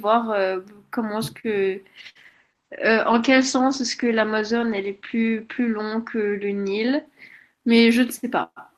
voir euh, comment est-ce que euh, en quel sens est-ce que l'Amazone elle est plus plus long que le Nil, mais je ne sais pas.